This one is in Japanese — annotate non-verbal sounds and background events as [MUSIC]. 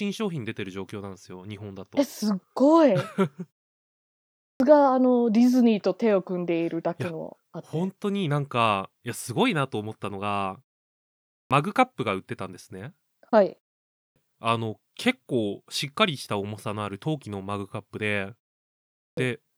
新商品出てる状況なんですよ日本だとえすっごい [LAUGHS] があのディズニーと手を組んでいるだけの本当になんかいやすごいなと思ったのがマグカップが売ってたんですねはいあの結構しっかりした重さのある陶器のマグカップでで